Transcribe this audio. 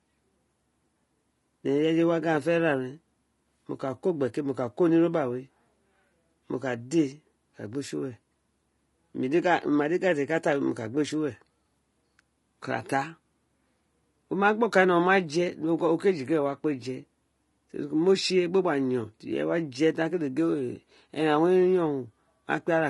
ireye ka gin agbeen fe ra ren mo ka ko obe ke mo ka ko ni mo ka di ee mo ka gbe tsi mue ima di ana temi ka ta mo gbe tsl nu we ka mo ka tāā mo ma gba okan ni no gba taa okui nino wa ku je tori gin mo tse reen do gba yo̱n tr treye kele je tori ewe ti o wa kele yon wo wa je ti uwo kele gin ēē urun we gele yon a kpe wa